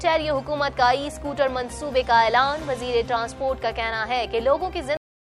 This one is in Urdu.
آنٹیریو حکومت کا ای سکوٹر منصوبے کا اعلان وزیر ٹرانسپورٹ کا کہنا ہے کہ لوگوں کی